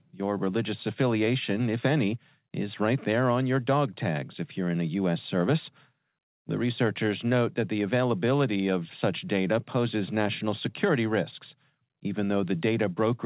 Your religious affiliation, if any, is right there on your dog tags if you're in a U.S. service. The researchers note that the availability of such data poses national security risks, even though the data brokerage